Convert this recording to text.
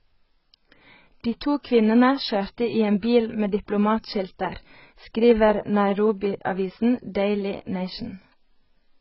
De to kvinnene kjørte i en bil med diplomatskilter, skriver Nairobi-avisen Daily Nation.